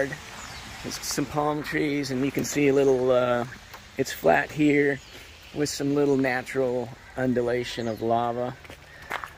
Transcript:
there's some palm trees, and you can see a little, uh, it's flat here with some little natural undulation of lava.